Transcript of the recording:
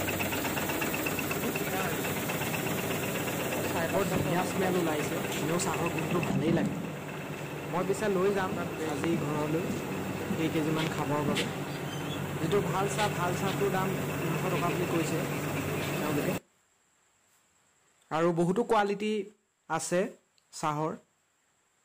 চাই বৰ ধুনীয়া স্মেল ওলাইছে এনেও চাহৰ গোটটো ভালেই লাগে মই পিছে লৈ যাম আজি ঘৰলৈ কেই কেজিমান খাবৰ বাবে যিটো ভাল চাহ ভাল চাহটোৰ দাম তিনিশ টকা বুলি কৈছে তেওঁলোকে আৰু বহুতো কোৱালিটি আছে চাহৰ